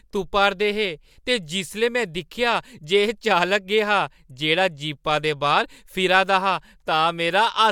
तुप्पा 'रदे हे ते जिसलै में दिक्खेआ जे एह् चालक गै हा जेह्ड़ा जीपा दे बाह्‌र फिरा दा हा तां मेरा